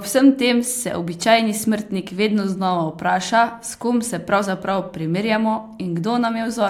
vsem tem se običajni smrtnik vedno znova vpraša, s kom se pravzaprav primerjamo in kdo nam je vzor?